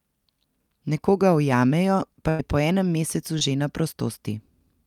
Nekoga ujamejo, pa je po enem mesecu že na prostosti.